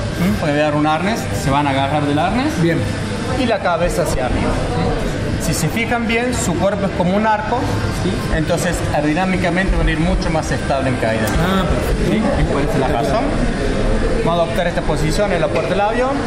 Puede dar un arnés. Se van a agarrar del arnés. Bien. Y la cabeza hacia arriba. Si se fijan bien, su cuerpo es como un arco, entonces aerodinámicamente van a ir mucho más estable en caída. Ah, ¿Sí? la razón? Vamos a adoptar esta posición en la puerta del avión,